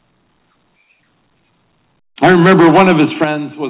I remember one of his friends was